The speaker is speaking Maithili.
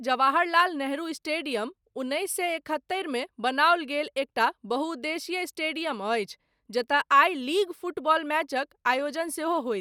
जवाहरलाल नेहरू स्टेडियम उन्नैस सए एकहत्तरि मे बनाओल गेल एकटा बहुउद्देशीय स्टेडियम अछि, जतय आई लीग फुटबॉल मैचक आयोजन सेहो